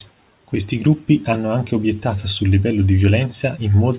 Questi gruppi hanno anche obiettato sul livello di violenza in molti